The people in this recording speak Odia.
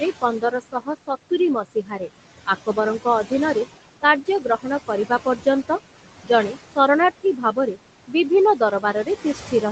ପନ୍ଦରଶହ ସତୁରି ମସିହାରେ, ଆକବରଙ୍କ ଅଧୀନରେ କାର୍ଯ୍ୟ ଗ୍ରହଣ କରିବା ପର୍ଯ୍ୟନ୍ତ, ଜଣେ ଶରଣାର୍ଥୀ ଭାବରେ ବିଭିନ୍ନ ଦରବାରରେ ତିଷ୍ଠି